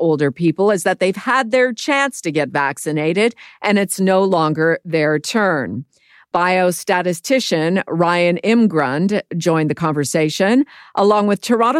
older people is that they've had their chance to get vaccinated and it's no longer their turn. Biostatistician Ryan Imgrund joined the conversation, along with Toronto